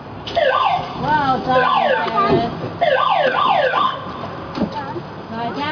done, Gareth. Lie down